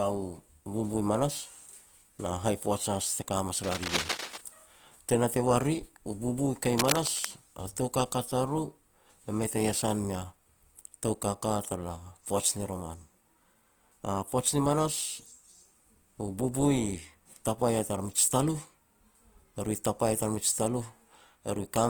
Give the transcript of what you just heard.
u bubu i manas, na hai poaj has te ka hamas ria ri ien. Te natei war riri, u bubu i kei manasa tou kaka tariru e mei ta iasan mea tou kaka tara poaj ni roman. A poaj ni manas u bubu i tapa ia tara mij taluh, e ru i tapa ia tara mij taluh, eru i ka